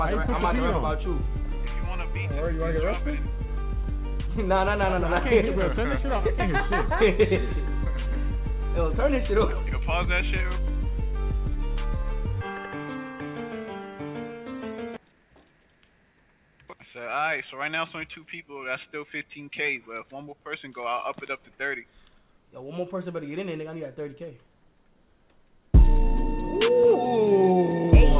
about to rap about you. If you want a beat, you want to get arrested? Nah, nah, nah, nah, nah. I can't hear, bro. Turn this shit off. I can't hear shit. Yo, turn this shit off pause that shit? So, alright, so right now it's only two people, that's still 15k, but if one more person go, I'll up it up to 30. Yo, one more person better get in there, nigga, I need that 30k. Ooh, hey.